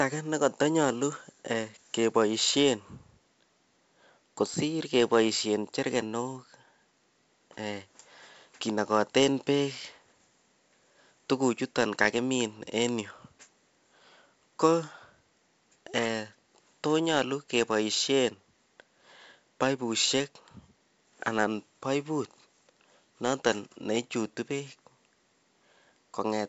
age ne kotonyolu eeh keboisien kosir keboisien jerkenok eeh kinokoten beek tuguchuton kakimin eng yuu ko eeh tonyolu keboisien baibusiek anan baibut noton neichutu beek kongeten